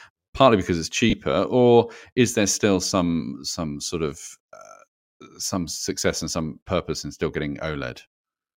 partly because it's cheaper, or is there still some some sort of uh, some success and some purpose in still getting OLED?